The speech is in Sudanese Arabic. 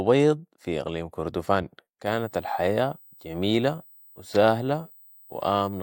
الأبيض في أقليم كردفان كانت الحياه جميله و ساهله و امانه